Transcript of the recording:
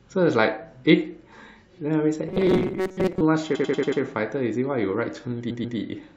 so it's like eh then I way say eh you play too much street fighter is it why you write Chun Lee